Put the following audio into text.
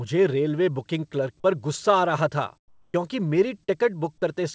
मुझे railway booking clerk पर गुस्सा आ रहा था क्योंकि मेरी टिकट बुक करते